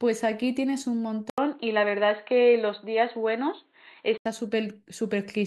Pues aquí tienes un montón y la verdad es que los días buenos está súper súper